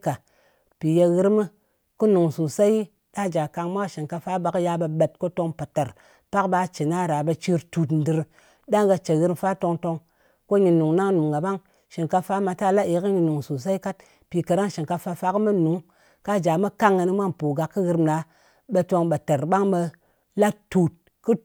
ka. Mpì ye nghɨrmɨ kɨ nung sosei, a jà kang mwa kɨ shɨngkafa, ɓe kɨ yal ɓe ɓet, ko tong pètèr. Pak ɓa cɨn a ɗa ɓe cir tùt ndɨrɨ. Ɗang gha ce nghɨrm fa tòng-tòng. Ko nyɨ nùng, ɗang nùng kaɓang. Shɨngkafa manta lae kɨ nyɨ nùng sosei kat. Mpì kaɗang shɨngkafa fa kɨ met nung, ka jà me kang kɨnɨ kɨ mpògak kɨ nghɨrm ɗa, ɓe tong ɓètèr ɓang ɓe la tùt. Kɨ